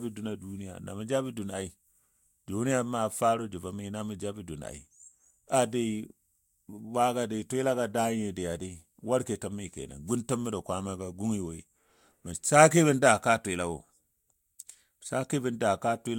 dun a duniya, na mə jabɔ dun ai jʊni ma faru jəbɔ məi na mə jabɔ dun ai. A dii bwaga dai twilagɔ a daa nyi di a dii waketəm məndi kenan guntəm məndi kwaamaga gungi woi, mə sakebɔ n daa kaa twila wo, mə sakebɔ da kaa twila